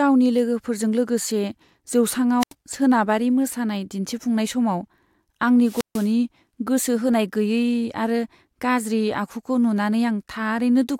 गावनि लोगोफोरजों लोगोसे जौसाङाव सोनाबारि मोसानाय दिन्थिफुंनाय समाव आंनि गोसो होनाय गैयै आरो गाज्रि आखुखौ नुनानै आं थारैनो दुखु